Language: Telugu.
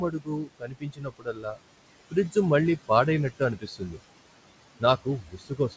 మడుగు కనిపించినప్పుడల్లా, ఫ్రిజ్ మళ్ళీ పాడైనట్టు అనిపిస్తుంది. నాకు విసుగొస్తోంది.